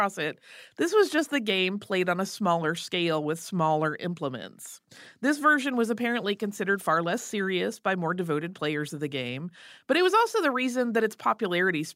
it. This was just the game played on a smaller scale with smaller implements. This version was apparently considered far less serious by more devoted players of the game, but it was also the reason that its popularity